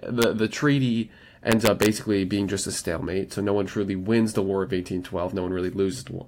the, the treaty ends up basically being just a stalemate, so no one truly wins the War of 1812. No one really loses the War,